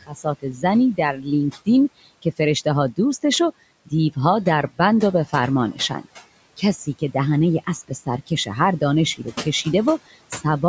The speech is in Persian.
مشخصات زنی در لینکدین که فرشته ها دوستش و دیوها در بند و به فرمانشن. کسی که دهنه اسب سرکش هر دانشی رو کشیده و سوار